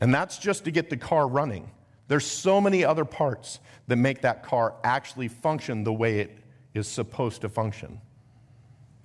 And that's just to get the car running. There's so many other parts that make that car actually function the way it is supposed to function.